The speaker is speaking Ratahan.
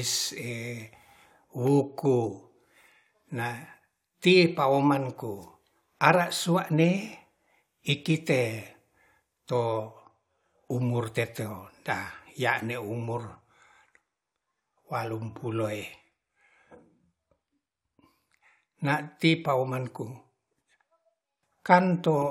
wuku nati pawomanku ara sua'ne ikite to umur walumpu loe na ti paoman ku kan to